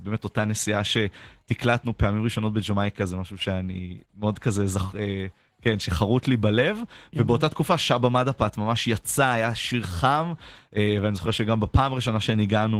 באמת אותה נסיעה שתקלטנו פעמים ראשונות בג'מייקה זה משהו שאני מאוד כזה זכ... כן, שחרוט לי בלב, ובאותה תקופה שבא מדפת ממש יצא, היה שיר חם, אה, ואני זוכר שגם בפעם הראשונה שניגענו